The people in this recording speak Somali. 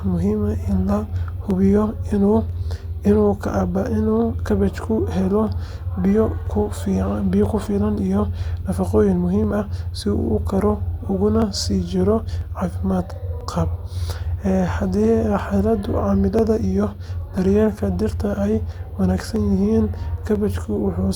muhiim ah in la hubiyo inuu kaabajku helo biyo ku filan iyo nafaqooyin muhiim ah si uu u koro uguna sii jiro caafimaad qab. Haddii xaaladaha cimilada iyo daryeelka dhirta ay wanaagsan yihiin, kaabajku wuu